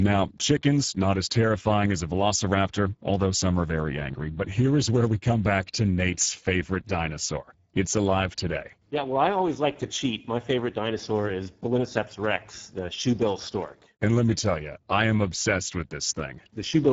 Now, chickens, not as terrifying as a velociraptor, although some are very angry. But here is where we come back to Nate's favorite dinosaur it's alive today. Yeah, well, I always like to cheat. My favorite dinosaur is Balaeniceps rex, the shoebill stork. And let me tell you, I am obsessed with this thing. The shoebill